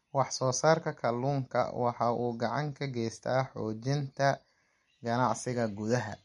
Wax soo saarka kalluunka waxa uu gacan ka geystaa xoojinta ganacsiga gudaha.